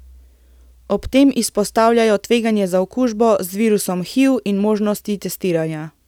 Ob tem izpostavljajo tveganja za okužbo z virusom hiv in možnosti testiranja.